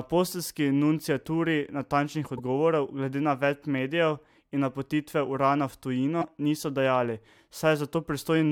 Apostolski nunciaturi natančnih odgovorov glede navedb medijev in napotitve Urana v tujino niso dajali, saj je za to pristojni